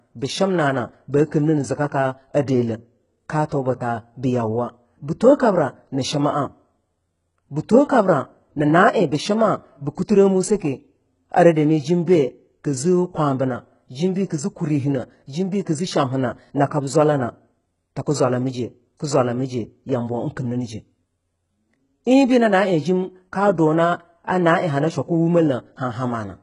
bi shimnana ba kimnin zikaka deleh ka tubita biya uwa be than kabra nii shimaa bi thoh kabra nana en bi shima bi kutteremu sake ara dami jimbi kizi kwabina jimbi kizi kurehineh jimbi kii zii shamhina nakabzwalena ta kii zwalami je kii zwalami jeyambo en kimninje en be na naan jem ka duna a ne en hana shwaku wumelneh han hamana